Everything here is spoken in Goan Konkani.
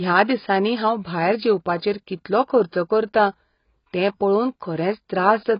ह्या दिसांनी हांव भायर जेवपाचेर कितलो खर्च करता तें पळोवन खरेंच त्रास